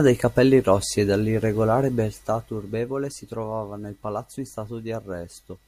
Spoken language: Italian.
dai capelli rossi e dall'irregolare beltà turbevole si trovava nel palazzo in stato di arresto.